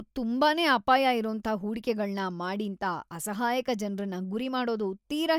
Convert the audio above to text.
ತುಂಬಾನೇ ಅಪಾಯ ಇರೋಂಥ ಹೂಡಿಕೆಗಳ್ನ ಮಾಡೀಂತ ಅಸಹಾಯಕ ಜನ್ರನ್ನ ಗುರಿ ಮಾಡೋದು ತೀರಾ